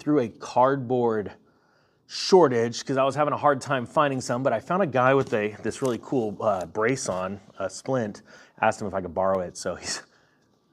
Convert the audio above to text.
through a cardboard shortage because I was having a hard time finding some, but I found a guy with a this really cool uh, brace on, a splint. Asked him if I could borrow it, so he's